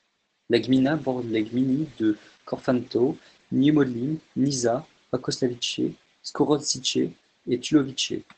La gmina borde les gminy de Korfantów, Niemodlin, Nysa, Pakosławice, Skoroszyce et Tułowice.